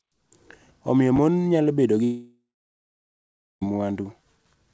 Omiyo, mon nyalo bedo mwandu.